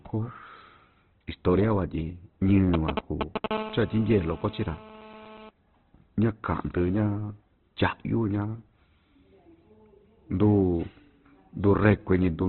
loko historia van tyi ñɨɨ van kuu cha‑tyindyee loko chii‑ra ñaka'ndɨ ñatya'yu ña ndu ndurekuen‑ñi